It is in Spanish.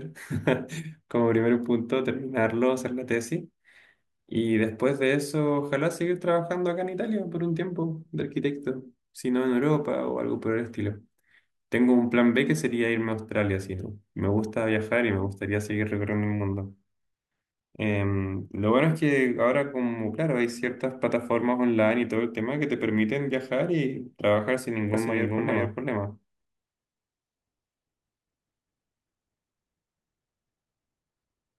como primer punto, terminarlo, hacer la tesis, y después de eso, ojalá seguir trabajando acá en Italia por un tiempo de arquitecto, si no en Europa o algo por el estilo. Tengo un plan B que sería irme a Australia, sí. ¿no? Me gusta viajar y me gustaría seguir recorriendo el mundo. Em, lo bueno es que ahora como, claro, hay ciertas plataformas online y todo el tema que te permiten viajar y trabajar sin ningún mayor problema.